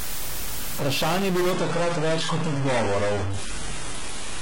Vprašanj je bilo takrat več kot odgovorov.